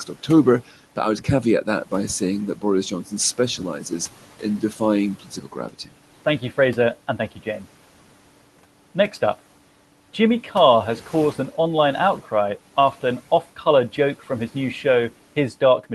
October, but I would caveat that by saying that Boris Johnson specialises in defying political gravity. Thank you, Fraser, and thank you, James. Next up, Jimmy Carr has caused an online outcry after an off colour joke from his new show, His Dark